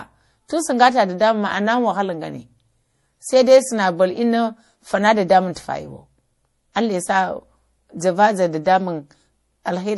tun sagata dadamŋma an-an wa-halagana, sai dai saɓolu, ina fana dadamuŋmo tufayawo alah yasa java-ya dadamoŋm alheri